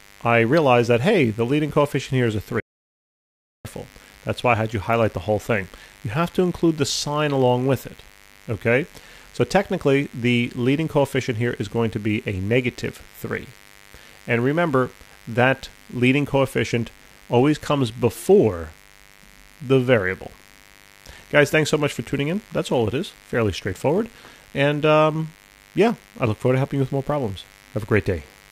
I realize that, hey, the leading coefficient here is a 3. careful. That's why I had you highlight the whole thing. You have to include the sign along with it, okay? So technically, the leading coefficient here is going to be a negative 3. And remember, that leading coefficient always comes before the variable. Guys, thanks so much for tuning in. That's all it is. Fairly straightforward. And um, yeah, I look forward to helping you with more problems. Have a great day.